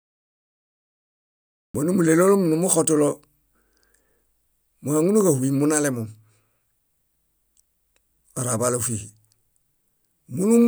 Onapipiaŋ. Mónumuɭelolomi numuxotulo muhaŋunuġahuy, munalemom, oraḃale ófihi. Múlu